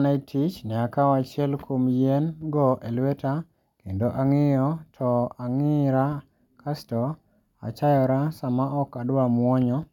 e tich, ne akawo achiel kuom yien go e lweta kendo ang`iyo to ang`ira kasto achayora sama ok adwa muonyo.